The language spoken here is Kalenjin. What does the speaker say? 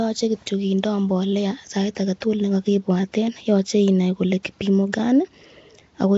moyoche kindo mbolea sait aketukul nekakibwaten, yoche inaii kolee kipimo gani ak